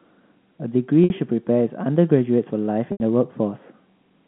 a degree should prepare its undergraduates for life in the workforce